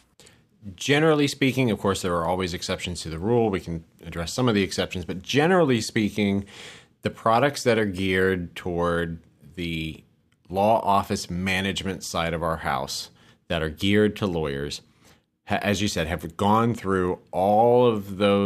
Generally speaking, of course, there are always exceptions to the rule. We can address some of the exceptions, but generally speaking, the products that are geared toward the law office management side of our house that are geared to lawyers, as you said, have gone through all of those